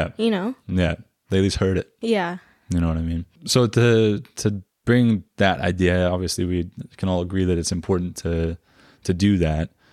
You know. Yeah. They at least heard it. Yeah. You know what I mean? So to to bring that idea, obviously we can all agree that it's important to to do that.